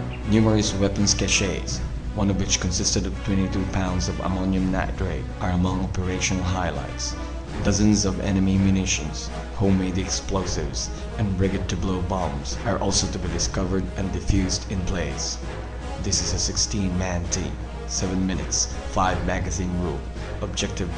Numerous weapons caches, one of which consisted of 22 pounds of ammonium nitrate, are among operational highlights. Dozens of enemy munitions, homemade explosives, and rigged to blow bombs are also to be discovered and defused in place. This is a 16-man team, 7 minutes, 5 magazine rule, objective